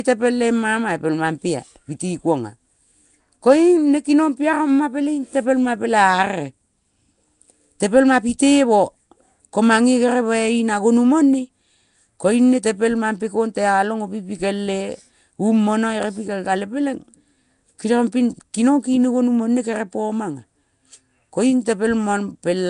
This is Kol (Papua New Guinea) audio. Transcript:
tepel ema ma-a pel mampea piti kuonga. Koiung ne koiung piaroma peleng tepelma pela arere. Tepelma pi tevo. Ko mange gere bai ina gonu mone. Koiung ne tepel mampekong tealong opi pikele um mona ere pikel kale peleng keriong ping kinong kini gonu mone kerepomanga, koiung tepelmong pel